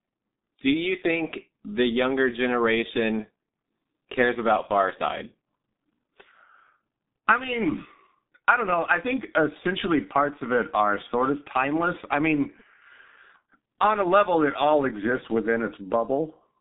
Do you think the younger generation cares about Far Side? I mean, I don't know. I think essentially parts of it are sort of timeless. I mean, on a level, it all exists within its bubble